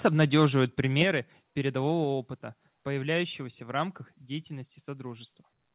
обнадеживают примеры передового опыта, появляющиеся в рамках деятельности Содружества.